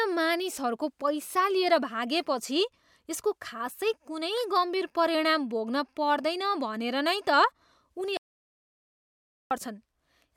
मानिसहरूको पैसा लिएर भागेपछि यसको खासै कुनै गम्भीर परिणाम भोग्न पर्दैन भनेर नै त उनीहरूले गर्छन्।